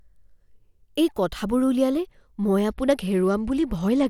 এই কথাবোৰ উলিয়ালে মই আপোনাক হেৰুৱাম বুলি ভয়